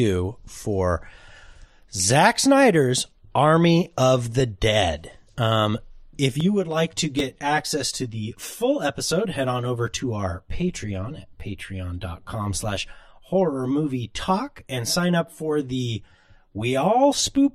for Zack Snyder's Army of the Dead. Um, if you would like to get access to the full episode, head on over to our Patreon at patreon.com slash horror movie talk and sign up for the We All Spoop